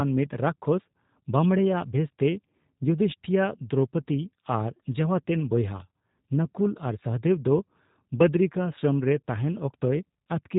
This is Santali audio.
ᱢᱤᱫ ᱨᱟᱠᱠᱷᱚᱥ ᱵᱟᱢᱲᱮᱭᱟᱜ ᱵᱷᱮᱥᱛᱮ ᱡᱩᱫᱷᱤᱥᱴᱤᱭᱟᱜ, ᱫᱨᱳᱯᱚᱫᱤ ᱟᱨ ᱡᱟᱣᱟᱛᱮᱱ ᱵᱚᱭᱦᱟ ᱱᱚᱠᱩᱞ ᱟᱨ ᱥᱚᱦᱚᱫᱮᱵ ᱫᱚ ᱵᱚᱫᱨᱤᱠᱟᱥᱨᱚᱢ ᱨᱮ ᱛᱟᱦᱮᱱ ᱚᱠᱛᱚᱭ ᱟᱹᱛᱠᱤᱨ